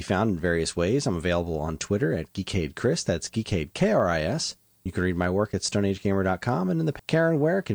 found in various ways. I'm available on Twitter at Geekade Kris, that's Geekade K R I S. You can read my work at StoneAgeGamer.com and in the Karen, where can